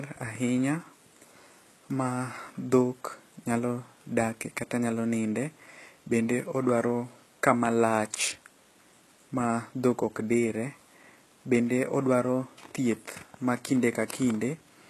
ahinya ma dhok nyalo dake kata nyalo ninde, bende odwaro kama lach ma dhok ok dire. Bende odwaro thieth ma kinde ka kinde,